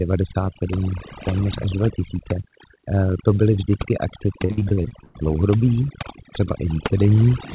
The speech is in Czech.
97, téměř až 2000, eh, to byly vždycky akce, které byly dlouhodobí, třeba i více denní.